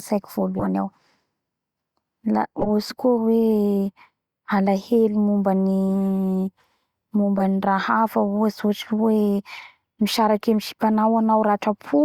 gnatsaaiko voalohany ao da ohatsy koa hoe alahelo momba ny ny raha hafa ohatsy hoe misaraky amy sipanao anao ratrapo